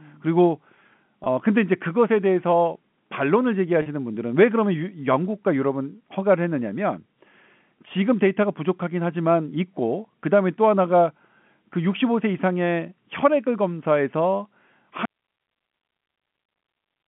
그리고 어 근데 이제 그것에 대해서 반론을 제기하시는 분들은 왜 그러면 유, 영국과 유럽은 허가를 했느냐면 지금 데이터가 부족하긴 하지만 있고 그다음에 또 하나가 그 65세 이상의 혈액을 검사해서 항체가